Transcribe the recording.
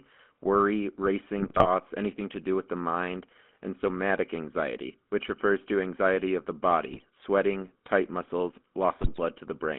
worry, racing thoughts, anything to do with the mind, and somatic anxiety, which refers to anxiety of the body, sweating, tight muscles, loss of blood to the brain.